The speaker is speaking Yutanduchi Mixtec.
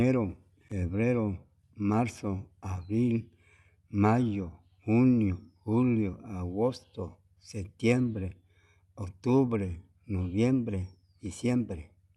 Enero, febrero, marzo, abril, mayo, junio, julio, agosto, septiembre, octubre, noviembre, diciembre.